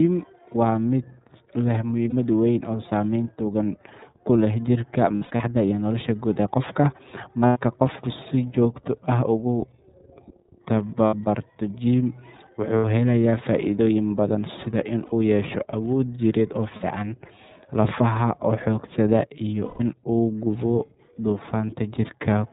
gym waa mid leh muhiimad weyn oo saameyn togan ku leh jirka, maskaxda, iyo nolosha guud ee qofka. Marka qofku si joogto ah ugu tababarto gym, wuxuu helayaa faa’iidooyin badan sida in uu yeesho awood jireed oo fiican, lafaha oo xoogaysta, iyo in uu gubo dufanka jirka